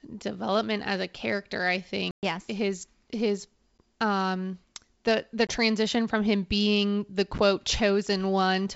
development as a character, I think. Yes. His his um the the transition from him being the quote chosen one to